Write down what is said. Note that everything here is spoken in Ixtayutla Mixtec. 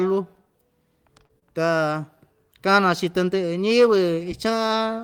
kalu ta kana‑chi tɨndɨꞌɨ ñiyɨvɨ ichaꞌan